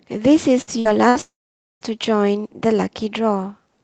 this is your last to join the lucky draw